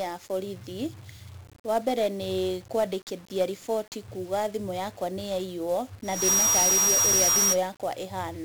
ya borithi, wa mbere nĩ kũandĩkithia riboti kuuga thimũ yakwa nĩ yaiywo, na ndĩmatarĩrie ũrĩa thimũ yakwa ĩhana,